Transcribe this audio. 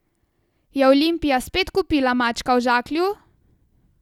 Je Olimpija spet kupila mačka v žaklju?